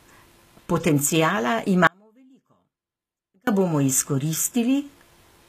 Potenciala imamo ga bomo izkoristili?